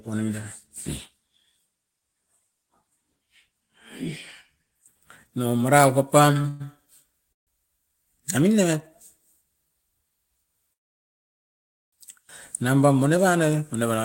puanim dan, no mara ukapam naming ne nambam mone banai moni banaki